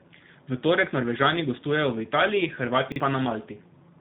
V torek Norvežani gostujejo v Italiji, Hrvati pa na Malti.